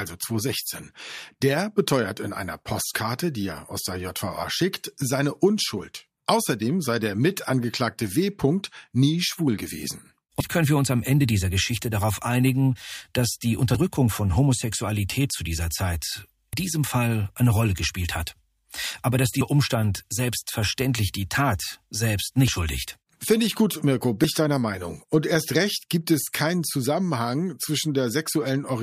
also 2016. Der beteuert in einer Postkarte, die er aus der JVA schickt, seine Unschuld. Außerdem sei der mitangeklagte W. -Punkt nie schwul gewesen. Und vielleicht können wir uns am Ende dieser Geschichte darauf einigen, dass die Unterdrückung von Homosexualität zu dieser Zeit diesem Fall eine Rolle gespielt hat aber dass dieser Umstand selbstverständlich die Tat selbst nicht entschuldigt. Finde ich gut, Mirko, bin ich deiner Meinung. Und erst recht gibt es keinen Zusammenhang zwischen der sexuellen